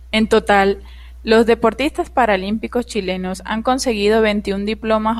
En total, los deportistas paralímpicos chilenos han conseguido veintiún diplomas